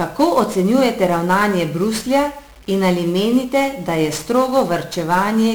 Kako ocenjujete ravnanje Bruslja in ali menite, da je strogo varčevanje